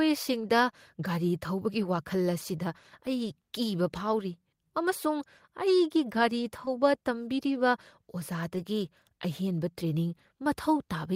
ꯍꯥꯏꯋꯦꯁꯤꯡꯗ ꯒꯥꯔꯤ ꯊꯧꯕꯒꯤ ꯋꯥꯈꯜ ꯑꯁꯤꯗ ꯑꯩ ꯀꯤꯕ ꯐꯥꯎꯔꯤ, ꯑꯃꯁꯨꯡ ꯑꯩꯒꯤ ꯒꯥꯔꯤ ꯊꯧꯕ ꯇꯝꯕꯤꯔꯤꯕ ꯑꯣꯖꯥꯗꯒꯤ ꯑꯍꯦꯟꯕ ꯇ꯭ꯔꯦꯅꯤꯡ ꯃꯊꯧ ꯇꯥꯕ